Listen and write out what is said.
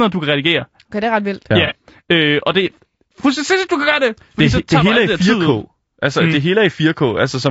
noget, du kan redigere. Okay, det er ret vildt. Ja. ja. Øh, og det er fuldstændig du kan gøre det. Det, så det hele er 4K. Altså, mm. det hele er i 4K, altså, som